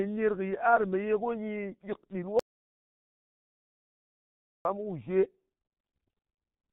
ner kɨ yiar ne ye ko nyɨ gyɨk ɗin wok fa mwa, ku shwe,